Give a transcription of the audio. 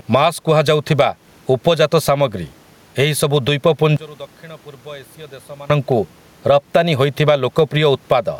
ମାସ୍' କୁହାଯାଉଥିବା, ଉପଜାତ ସାମଗ୍ରୀ, ଏହିସବୁ ଦ୍ୱୀପପୁଞ୍ଜରୁ ଦକ୍ଷିଣ ପୂର୍ବ ଏସୀୟ ଦେଶମାନଙ୍କୁ ରପ୍ତାନି ହୋଇଥିବା ଲୋକପ୍ରିୟ ଉତ୍ପାଦ ।